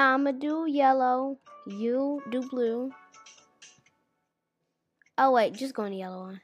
Now I'm gonna do yellow, you do blue. Oh wait, just going to yellow one.